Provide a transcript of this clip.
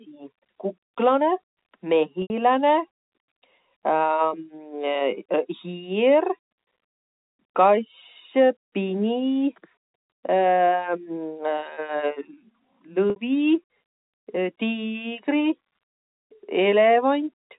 Nonii, kuklanõ, mehiläne, hiir, kass, pini, lõvi, tiigri, elevant,